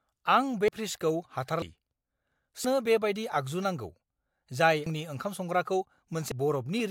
आं बे फ्रिजखौ हाथारलासै! बेबायदि आगजु नांगौ, जाय आंनि ओंखाम संग्राखौ मोनसे बरफनि